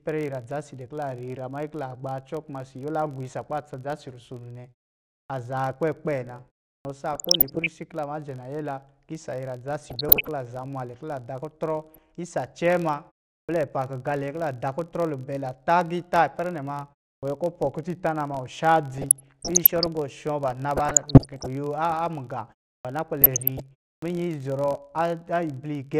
ipɛrɛ ira a dza si dɛ ki la riira manyi ki la gbaacɔ. kuma osi yuwɔ la guisa kuba dza tsa si rusono nɛ. Aza kpɛkpɛ na. Inɔ saa ka nipɛrisi ki la majɛ nayɛ la kil isa ira dza si bɛ bɔ ki la zanmalɛ, kila da kutrɔ, isa cɛɛ ma, blɛ pa gigā lɛ ki la da kutrɔ lubɛ, la tagiitā, ipɛrɛ nɛ ma, wɔ nyɛ kɔ pɔɔ kucɔ itā na ma ɔ shaadzi. minyɛ shɔ rugɔ̄ shɔ̄, ba na baa n kuyo a mugā kuba na kpɛlɛ ri. Minyɛ izɔrɔ a-a ibli